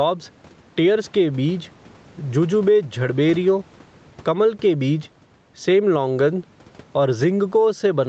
jobs, tears के बीज, jujube झड़बेरियो, कमल के बीज, सेम लॉन्गन, और ज़िंगको से